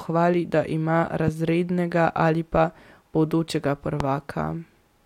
pohvali, da ima razrednega ali pa bodočega prvaka ...